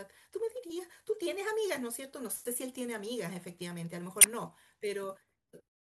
tú me dirías, tú tienes amigas, ¿no es cierto? No sé si él tiene amigas, efectivamente, a lo mejor no. Pero